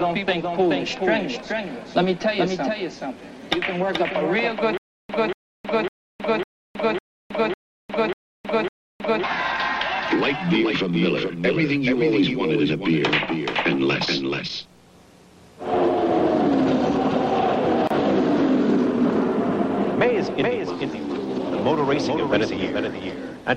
of people don't think pool is strenuous, let me tell you something. You can work up a real good Light beer from Miller. Everything you always wanted in a beer, and less. is Indy Month, the motor racing event of the year. And